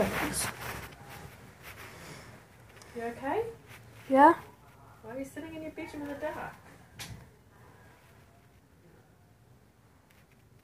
paradise. You okay? Yeah? Why are you sitting in your bedroom in the dark?